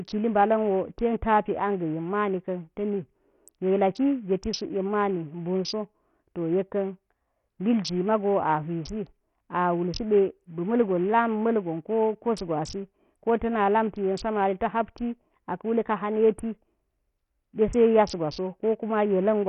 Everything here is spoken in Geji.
kili mba̱lam ten tapi an ga̱ yen mani ka̱n tani yek laki, jetit suk yen mani mbunso to yekan mil ji mago a huwisi, a wulsi di bi malgon lam m’al gan ko kwos gwasi, to tana lamti yesa nali ta hapti aka̱ wuule ka haneti de say as gwa so, ko kuma a yelangwa,